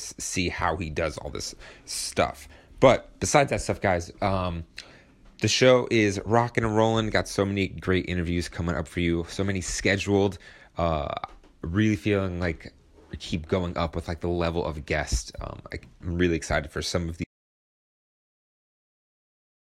just see how he does all this stuff. But besides that stuff, guys. Um, the show is rocking and rolling. Got so many great interviews coming up for you, so many scheduled. Uh, really feeling like keep going up with like the level of guest. Um, I, am really excited for some of